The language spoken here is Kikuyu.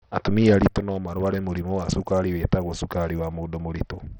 Atumia aritũ no marware mũrimũ wa cukari wĩtagwo cukari wa mũndũ mũritũ.